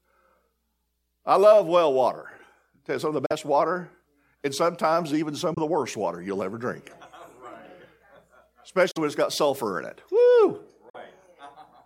I love well water. It's some of the best water, and sometimes even some of the worst water you'll ever drink. Especially when it's got sulfur in it. Woo!